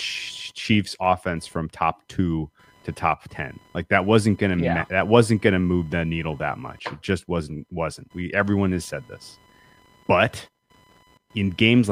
ch- Chiefs' offense from top two to top 10 like that wasn't going to yeah. ma- that wasn't going to move the needle that much it just wasn't wasn't we everyone has said this but in games